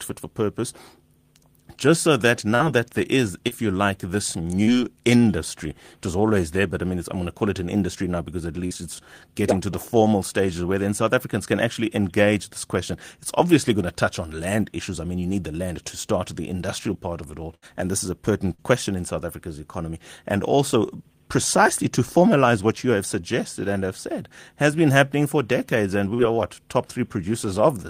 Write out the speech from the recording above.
fit for purpose just so that now that there is, if you like, this new industry, it was always there, but I mean, I'm going to call it an industry now because at least it's getting to the formal stages where then South Africans can actually engage this question. It's obviously going to touch on land issues. I mean, you need the land to start the industrial part of it all, and this is a pertinent question in South Africa's economy. And also, precisely to formalize what you have suggested and have said has been happening for decades, and we are what top three producers of